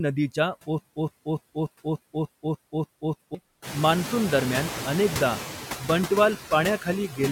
नदीच्या मान्सूनदरम्यान अनेकदा बंटवाल पाण्याखाली गेले